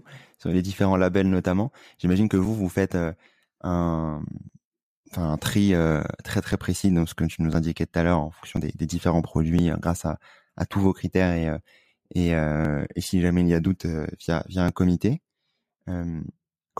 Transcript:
sur les différents labels notamment. J'imagine que vous vous faites un enfin un tri très très précis dans ce que tu nous indiquais tout à l'heure en fonction des, des différents produits hein, grâce à, à tous vos critères et et, et si jamais il y a doute via via un comité.